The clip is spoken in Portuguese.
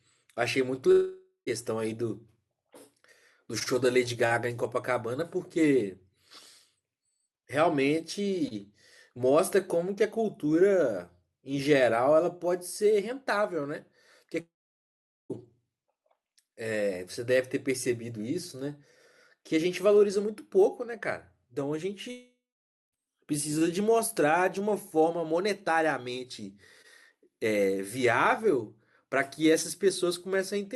achei muito questão aí do, do show da Lady Gaga em Copacabana, porque realmente mostra como que a cultura, em geral, ela pode ser rentável, né? Porque é, você deve ter percebido isso, né? Que a gente valoriza muito pouco, né, cara? Então a gente precisa de mostrar de uma forma monetariamente é, viável para que essas pessoas comecem a